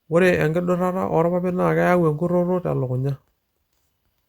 ore enkidurata oorpapit naa keyau enkuroto te lukunya